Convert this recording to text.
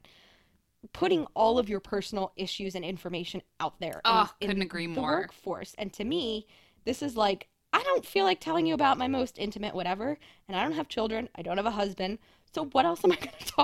putting all of your personal issues and information out there. Oh, in, couldn't in agree more. The workforce. And to me, this is like I don't feel like telling you about my most intimate whatever, and I don't have children, I don't have a husband. So what else am I going to talk